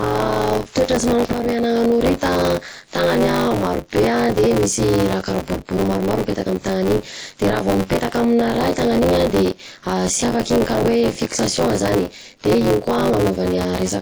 Toetra tsy manam-paharoa ananan’ny horita an, tanany an, marobe de misy raha karaha boribory maromaro mipetaka amin’ny tanany iny, de raha vao mipetaka amin’ny raha tanany de sy afaka iny karaha hoe fixation zany, de iny koa agnanaovany resaka